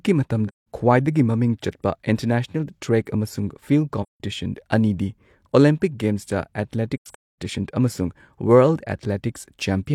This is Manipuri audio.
ꯃꯇꯝꯗ ꯈ꯭ꯋꯥꯏꯗꯒꯤ ꯃꯃꯤꯡ ꯆꯠꯄ ꯏꯟꯇꯔꯅꯦꯁꯅꯦꯜ ꯇ꯭ꯔꯦꯛ ꯑꯃꯁꯨꯡ ꯐꯤꯜꯗ ꯀꯝꯄꯤꯇꯤꯁꯟ ꯑꯅꯤꯗꯤ ꯑꯣꯂꯤꯝꯄꯤꯛ ꯒꯦꯝꯁꯇ ꯑꯦꯊꯂꯦꯇꯤꯛꯁ ꯀꯝꯄꯤꯇꯤꯁꯟ ꯑꯃꯁꯨꯡ ꯋꯔꯜꯗ ꯑꯦꯊꯂꯦꯇꯤꯛꯁ